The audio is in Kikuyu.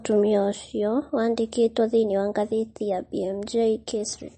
mũtumia ũcio wandĩkĩtwo thĩinĩ wa ngathĩti ya BMJ Case